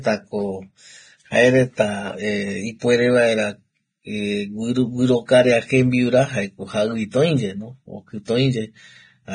oimetako jaereta ipuere vaera guirokarea jembiura jaeko jaivita oiyae okita oi yae